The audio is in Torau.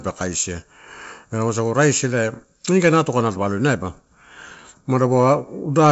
ppa kaisi ma ela wasagu raisi ini kain atoka dipa aloina, aibu ma dapau uda